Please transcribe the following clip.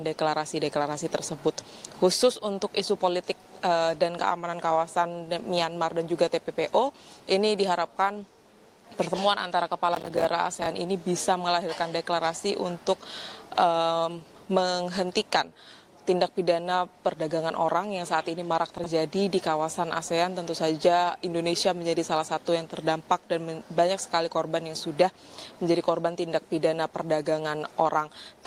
deklarasi-deklarasi tersebut. Khusus untuk isu politik eh, dan keamanan kawasan Myanmar dan juga TPPO ini diharapkan pertemuan antara kepala negara ASEAN ini bisa melahirkan deklarasi untuk um, menghentikan tindak pidana perdagangan orang yang saat ini marak terjadi di kawasan ASEAN tentu saja Indonesia menjadi salah satu yang terdampak dan banyak sekali korban yang sudah menjadi korban tindak pidana perdagangan orang.